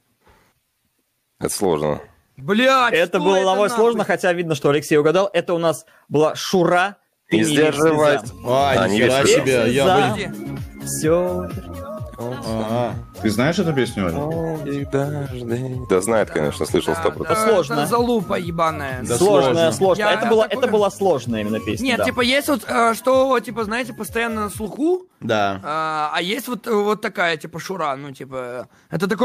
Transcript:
Это сложно. Блять! Это было это довольно нахуй? сложно, хотя видно, что Алексей угадал. Это у нас была Шура. Ты не сдерживать. А, нифига себе. Я... бы Все. А, ты знаешь эту песню, Оля? Да знает, конечно, слышал сто процентов. Это сложно. залупа ебаная. Сложная, сложная. Это была, это была сложная именно песня. Нет, типа есть вот э, что, типа знаете, постоянно на слуху. Да. А, а есть вот э, вот такая типа шура, ну типа это такое